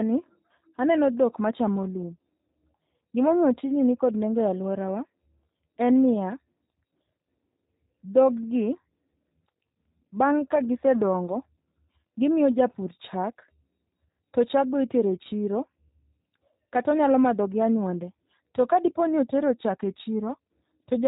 aneno dhok machamo lum. Gimomiyo tijni nikod nengo e alworawa en niya, dhoggi bang' kagisedongo, gimiyo japur chak to chaggo itero e chiro kata onyalo madhogi gi anyuonde. To kadipo ni otero chak e chiro, to